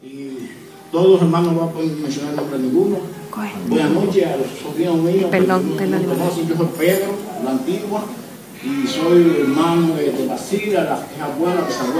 Todos hermanos no voy a poder mencionar el nombre de ninguno. Buenas noches a los sobrinos míos. Perdón, perdón. Yo soy Pedro, la antigua, y soy hermano de, Basila, la Abuela, la